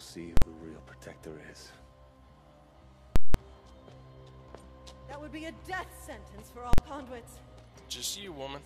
see who the real protector is. That would be a death sentence for all conduits. Just you, woman.